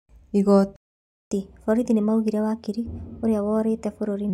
Igoti: Borithi nĩmũragirĩ wakiri ũrĩa worĩtĩ bũrũrinĩ